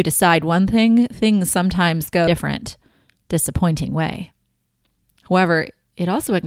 decide one thing, things sometimes go different, disappointing way. However, it also